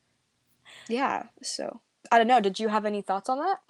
Yeah, so I don't know. Did you have any thoughts on that?